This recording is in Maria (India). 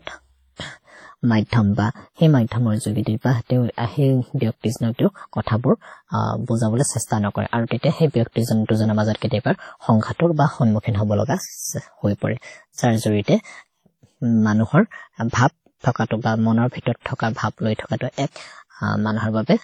मैथम् ब हे मैथम् मर्जुबिदि ब ते हे ब्यक्ति जेने ते ओ कोथबुर् बोजबुले सेस्तन कोरे। अरु ते ते हे ब्यक्ति जेने दुजन मजर् के देख होन्घतुर् ब होन्मुखिन् होबोलोगस् होइ परे। छ्हर्जोरि ते मनोहर् भब् थकतु ब मोनर्भितोर् थक भब्लोइ थकतु एक् मनोहर् बबे